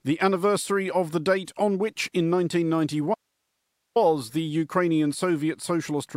the anniversary of the date on which, in 1991, was the Ukrainian Soviet Socialist